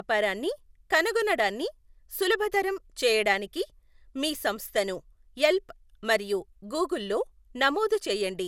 వ్యాపారాన్ని కనుగొనడాన్ని సులభతరం చేయడానికి మీ సంస్థను యెల్ప్ మరియు గూగుల్లో నమోదు చేయండి.